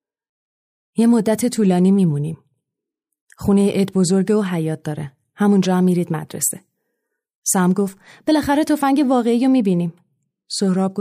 یه مدت طولانی میمونیم. خونه اد بزرگه و حیات داره. همونجا هم میرید مدرسه. سم گفت بالاخره تفنگ واقعی رو میبینیم. سهراب